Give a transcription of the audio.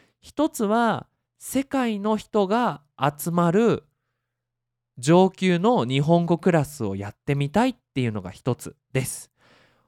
1つは世界の人が集まる上級の日本語クラスをやってみたいっていうのが1つです。